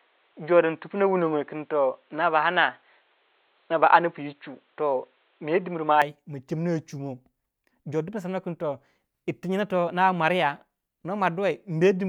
jorrin tu puna wunongoi kin toh no ba amda pwiyi chu ma chem no yi chu jor du puna somna jein toh po ba mwarya, no muardu wei to dimbir